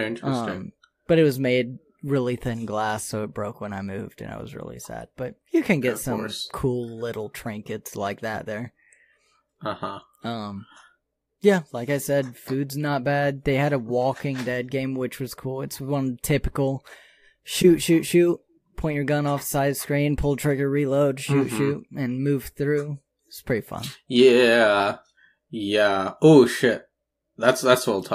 Interesting. Um, but it was made really thin glass, so it broke when I moved, and I was really sad. But you can get some course. cool little trinkets like that there. Uh huh. Um, yeah, like I said, food's not bad. They had a Walking Dead game, which was cool. It's one typical shoot, shoot, shoot, point your gun off side screen, pull trigger, reload, shoot, mm-hmm. shoot, and move through. It's pretty fun. Yeah, yeah. Oh shit! that's that's what we'll